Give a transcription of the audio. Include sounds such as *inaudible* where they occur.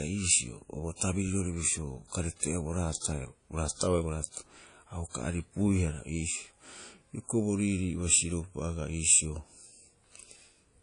kai iisio o bo tabirirori bisio, uka rete'oeaa bo raata, bo raata'oo *unintelligible* a uuka aripuihara iisio. Hioko'i bo riirii'ua siro'upa agaa iisio